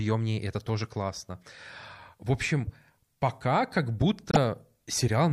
объемнее, и это тоже классно. В общем, пока как будто сериал